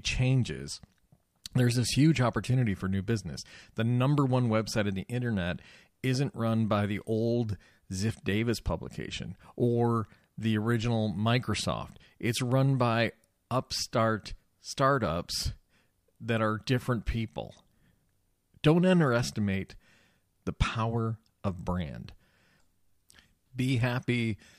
changes, there's this huge opportunity for new business. The number one website on the internet isn't run by the old Ziff Davis publication or the original Microsoft. It's run by upstart startups that are different people. Don't underestimate the power of brand. Be happy